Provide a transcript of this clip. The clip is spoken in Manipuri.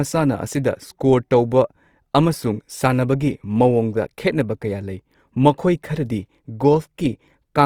ꯃꯁꯥꯟꯅ ꯑꯁꯤꯗ ꯁ꯭ꯀꯣꯔ ꯇꯧꯕ ꯑꯃꯁꯨꯡ ꯁꯥꯟꯅꯕꯒꯤ ꯃꯑꯣꯡꯗ ꯈꯦꯠꯅꯕ ꯀꯌꯥ ꯂꯩ꯫ ꯃꯈꯣꯏ ꯈꯔꯗꯤ ꯒꯣꯜꯐꯀꯤ